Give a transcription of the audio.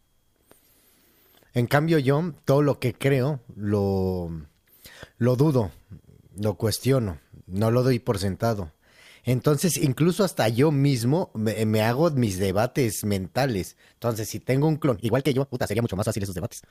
En cambio yo todo lo que creo lo, lo dudo Lo cuestiono, no lo doy por sentado. Entonces, incluso hasta yo mismo me, me hago mis debates mentales. Entonces, si tengo un clon igual que yo, puta, sería mucho más fácil esos debates.